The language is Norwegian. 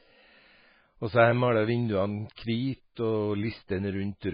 Og så har jeg malt vinduene kvit og listene rundt